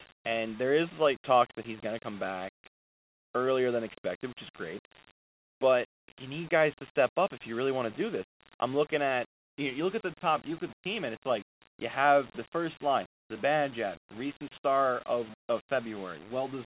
And there is like talks that he's going to come back earlier than expected, which is great. But you need guys to step up if you really want to do this. I'm looking at you, look at the top, you look at the team, and it's like you have the first line: Zibanejad, recent star of, of February, well